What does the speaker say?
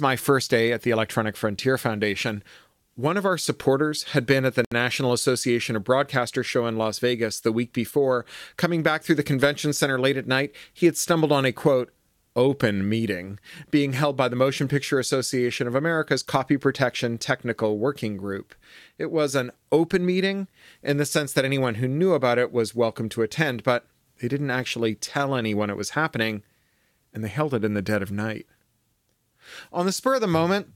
my first day at the Electronic Frontier Foundation. One of our supporters had been at the National Association of Broadcasters show in Las Vegas the week before. Coming back through the convention center late at night, he had stumbled on a quote open meeting being held by the Motion Picture Association of America's Copy Protection Technical Working Group. It was an open meeting in the sense that anyone who knew about it was welcome to attend, but they didn't actually tell anyone it was happening, and they held it in the dead of night. On the spur of the moment,